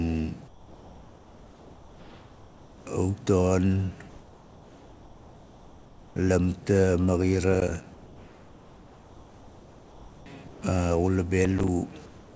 a xula belu